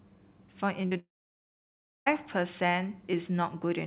for Indonesia five per cent is not good